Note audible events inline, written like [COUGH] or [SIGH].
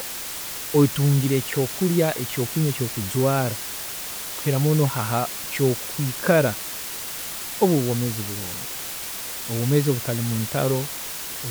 otungire ekyokurya, ekyokunywa, ekyokujwaara kukira muno ha [HESITATION] kyokwiikara, obu nibwo bwomeezi oburungi. Obwomeezi obutarumu ntaro,